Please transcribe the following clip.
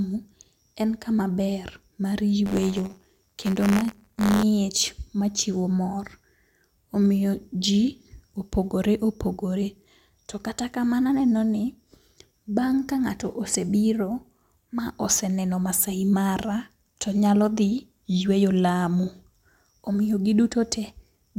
be en kama ber mar yueyo kendo ma ng'ich machiwo mor. Omiyo ji opogore opogore. To kata kamano aneno ni bang' ka ng'ato osebiro moneno Maasai Mara, to nyalo dhi yweyo Lamu. Omiyo giduto te